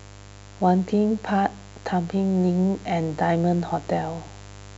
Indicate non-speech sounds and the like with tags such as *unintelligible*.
Waringin Park *unintelligible* Link and Diamond Hotel